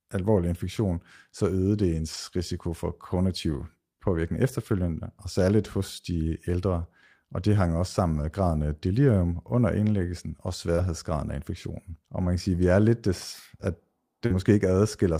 alvorlig infektion, så øgede det ens risiko for kognitiv påvirkning efterfølgende, og særligt hos de ældre og det hang også sammen med graden af delirium under indlæggelsen og sværhedsgraden af infektionen. Og man kan sige, at vi er lidt, des, at det måske ikke adskiller